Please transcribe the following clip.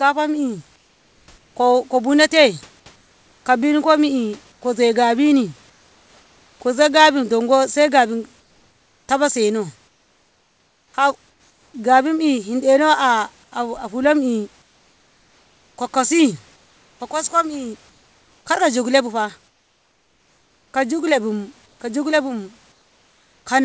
shinkafam'i ko bunete kobimko'i zai gabini koze Gabi dongo Sai Gabi tafaseno haau gobim'i hin'deno aah ahh ahulam'i ko Kosi ko koskomm'i kargo jugle bufa ko juglebu ko juglebum ko